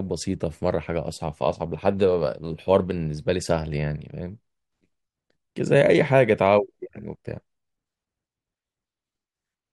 بسيطة في مرة حاجة أصعب في أصعب لحد ما بقى الحوار بالنسبة لي سهل يعني فاهم زي أي حاجة اتعود يعني وبتاع